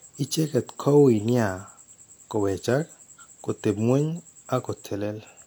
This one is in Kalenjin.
Icheket ko ui nia ko wechak, kotep ng'weny ak kotelel.